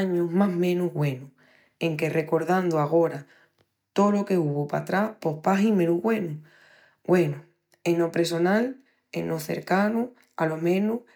añu más menus güenu enque recordandu agora tolo que uvu patrás pos pahi menus güenu. Güenu eno pressonal, eno cercanu, alo menus